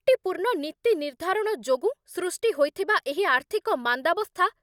ତ୍ରୁଟିପୂର୍ଣ୍ଣ ନୀତି ନିର୍ଦ୍ଧାରଣ ଯୋଗୁଁ ସୃଷ୍ଟି ହୋଇଥିବା ଏହି ଆର୍ଥିକ ମାନ୍ଦାବସ୍ଥା